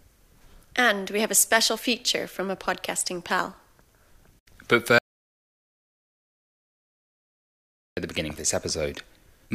And we have a special feature from a podcasting pal. But first, at the beginning of this episode.